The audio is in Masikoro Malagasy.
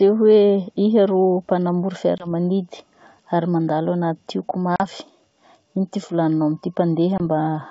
hoe iha ro mpanamory fiaramanidy ary mandalo ao anaty tioky mafy. Ino ty volaninao amy ty mpandeha mba